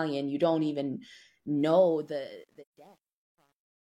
Italian, you don't even know the the depth probably